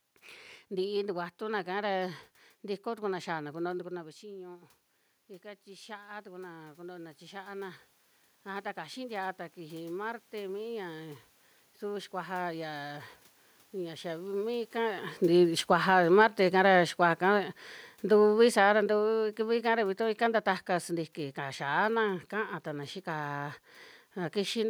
ntii tukuatuna ka ra ntiko tukuna xiana kuntoni tukuna ve'e chiñu ika tixiaa tukuna kuntonina tixiaana, a ta kaxi ntia ta kiji marte mi yaa su xikuaja yaa ya xia mi ika nti xikuaja marte'ka ra xikuaja ika, ntuvi saa ra ntuvikika ra vituu ika nta taka sintiki ka xiana kaa ta xii ka'á, a kixinto